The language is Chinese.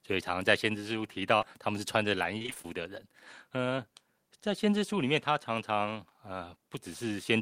所以常常在先知书提到，他们是穿着蓝衣服的人。嗯，在先知书里面，他常常啊，不只是先